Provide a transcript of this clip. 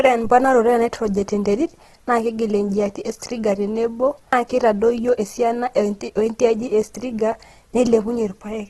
ore emponaroto e nitrogen te nterit naa keigial ejiati e striga tenebo naa neitadoyio esiana e o ejiati e striga nailepunye irpaek